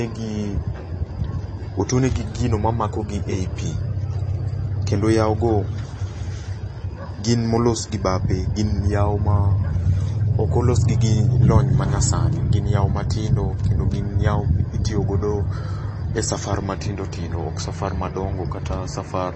negi, otwe negi gino mamako gi ei pi. Kendo yawo go gin molos gi bape. Gin yao ma ok olos gi gi lony manyasani. Gin yawo matindo kendo gin yawo mitiyogodo e safar matindo tindo ok safar madongo kata safar